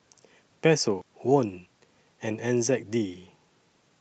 Peso Won and N Z D